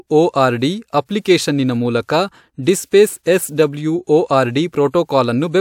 ಒ R D , ಅಪ್ಲಿಕೇಶನ್ನಿನ ಮೂಲಕ, DSpace S W O R D protocol ಅನ್ನು